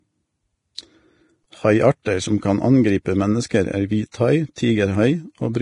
Haiarter som kan angripe mennesker er hvithai, tigerhai og